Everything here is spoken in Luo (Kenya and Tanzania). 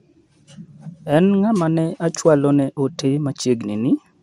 En ng'ama ne achwalo ne ote machiegni ni?